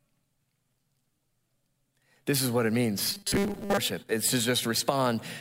This is what it means to worship. It's to just respond